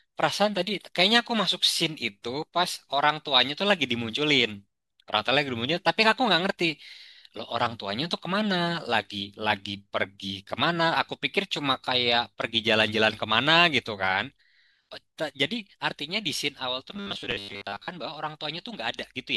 perasaan tadi kayaknya aku masuk scene itu pas orang tuanya tuh lagi dimunculin, orang tuanya lagi dimunculin, tapi aku nggak ngerti loh orang tuanya tuh kemana, lagi lagi pergi kemana? Aku pikir cuma kayak pergi jalan-jalan kemana gitu kan. Ta- Jadi artinya di scene awal tuh memang sudah diceritakan bahwa orang tuanya tuh nggak ada gitu